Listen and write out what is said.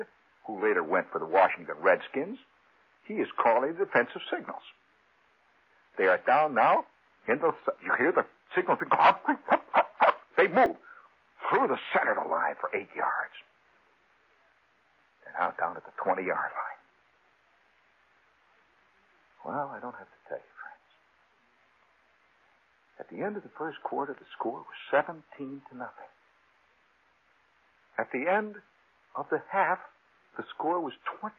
who later went for the Washington Redskins. He is calling defensive signals. They are down now. In the, you hear the signals. They move through the center of the line for eight yards. They're now down at the 20-yard line. Well, I don't have to tell you. At the end of the first quarter, the score was 17 to nothing. At the end of the half, the score was 26